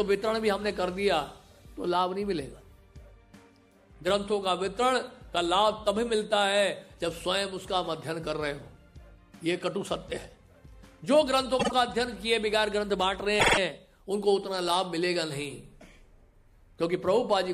वितरण भी हमने कर दिया तो लाभ नहीं मिलेगा ग्रंथों का वितरण का लाभ तभी मिलता है जब स्वयं उसका हम अध्ययन कर रहे हो ये कटु सत्य है जो ग्रंथों का अध्ययन किए बिगार ग्रंथ बांट रहे हैं उनको उतना लाभ मिलेगा नहीं क्योंकि प्रभुपा जी